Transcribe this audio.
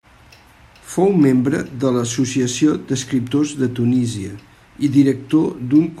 Fou membre de l'Associació d'Escriptors de Tunísia i director d'un